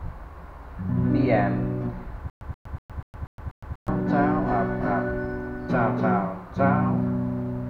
BM. down, down, up, up, down, down, down,